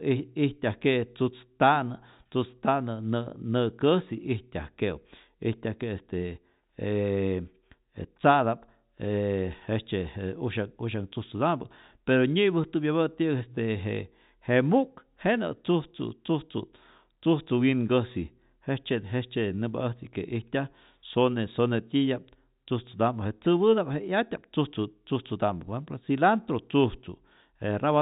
ij ijtyajke'e tzutz ta'nä, tzutz ta'nä nä' na'käsi ijtyajke'u, ijtyajke' este j je tza'ta'p ee jejtzye je usyak usyanh tzujtzuta'mpä, pero nyipujtäpyapä ti'yäk este je je mu'k, jenä' tzujtzu' tzujtzu' tzujtzu wyinkäsi, jejtzye jetzye nämpa äjtzi que ijtyaj sone sone titya'p tzujtzuta'mpä, je tzäpáta'p je 'yatya'p tzujtzu tzujtzuta'mpä, por ejemplo cilantro tzujtzu', je rabano